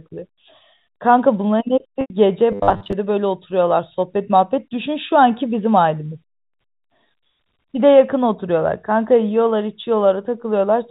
takılıyor. Kanka bunların hepsi gece bahçede böyle oturuyorlar sohbet muhabbet. Düşün şu anki bizim ailemiz. Bir de yakın oturuyorlar. Kanka yiyorlar, içiyorlar, takılıyorlar.